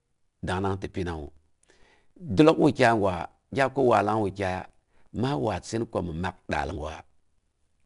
dangnang ti pinawu. Dilok wakyai gwa, gya kwa wallang wukyaiya, maa haarsin komi mak daal gwa,